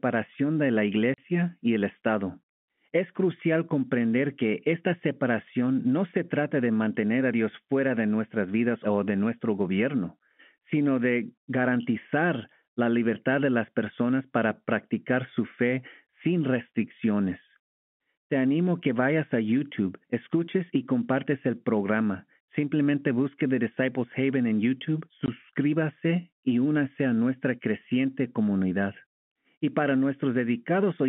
separación de la iglesia y el Estado es crucial comprender que esta separación no se trata de mantener a Dios fuera de nuestras vidas o de nuestro gobierno, sino de garantizar la libertad de las personas para practicar su fe sin restricciones. Te animo que vayas a YouTube, escuches y compartes el programa. Simplemente busque The Disciples Haven en YouTube, suscríbase y únase a nuestra creciente comunidad. Y para nuestros dedicados